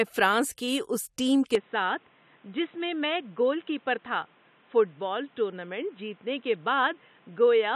France میں اس team کے ساتھ، جس میں میں گول کیپر تھا، فٹ بال ٹورنامنٹ جیتنے کے بعد گویا